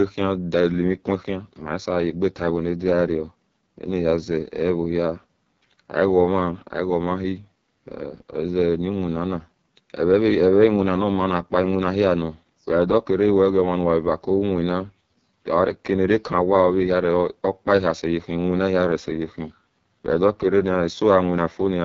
dalimi kuhi nn masayegabamo nodio anihize opohia agomahi oaze aniwina na evewina nimapa iwinahia no wedokare wegidokerewe gaomau wacowina kinarerkewao oehirere opanahini iwina ahiseyehi weadikere ni asoawinifio